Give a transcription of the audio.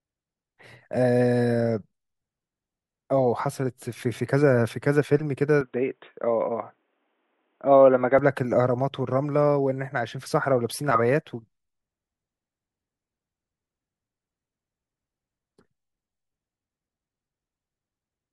اه أه، حصلت في في كذا في كذا فيلم كده اتضايقت اه اه اه لما جاب لك الاهرامات والرمله وان احنا عايشين في صحراء ولابسين عبايات و...